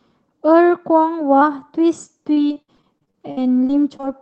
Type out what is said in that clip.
Er Kwong Wah Twisstii and Lim Chor